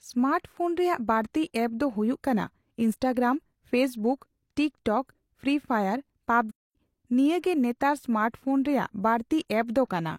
Smart phone ᱨᱮᱭᱟᱜ ᱵᱟᱹᱲᱛᱤ apps ᱫᱚ ᱦᱩᱭᱩᱜ ᱠᱟᱱᱟ Instagram, Facebook, TikTok, Free Fire, PUBG, ᱱᱤᱭᱟᱹ ᱜᱮ ᱱᱮᱛᱟᱨ ᱥᱢᱟᱨᱴ ᱯᱷᱳᱱ ᱨᱮᱭᱟᱜ ᱵᱟ.ᱲᱛᱤ ᱮᱯᱥ ᱫᱚ ᱠᱟᱱᱟ ᱾